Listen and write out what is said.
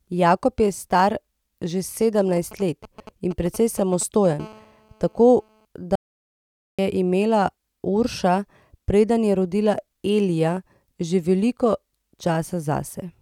Jakob je star že sedemnajst let in precej samostojen, tako je imela Urša, preden je rodila Elija, že veliko časa zase.